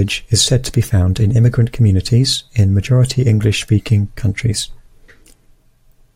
is said to be found in immigrant communities in majority-English-speaking countries.